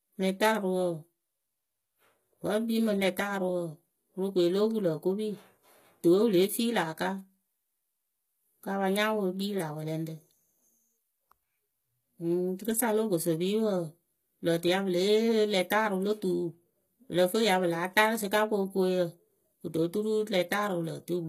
Lɛtaarɨwǝ wǝǝ wǝ́ e kpii mɨ lɛtaarɨwǝ worokoe lóo kuŋ lǝ̈ okopi tuwe wǝ́ lée fii lä aka. ka pa nya wɨ e kpii lä wɛlɛŋrǝ ǝŋ rɨkɨsa lo okosopiipǝ wǝǝ pɨ lǝǝ tɨ ya pɨ lée yee lɛtaarǝwǝ lo tuu pɨ lǝ fɨ ya pɨ láa taa rɨ sɩkakookooyǝ kɨto oturu lɛtaarǝ wǝ lǝǝ tɨ wɨ